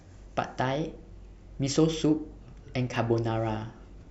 Pad Thai Miso Soup and Carbonara